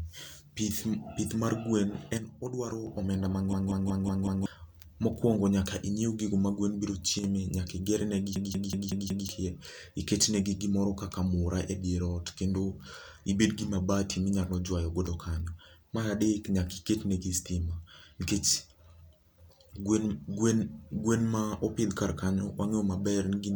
Pith ma pith mar gwen en odwaro omenda mang'eny mokwongo nyaka inyiew gigo ma gwen biro chieme, nyaki igernegi dakie, iket negi gimoro kaka mura e dier ot, kendo ibed gi mabati minyalo jwayo godo kanyo. Mar adek, nyaki iket negi stima nikech gwen gwen gwen ma opidh kar kanyo wang'eyo maber ni gin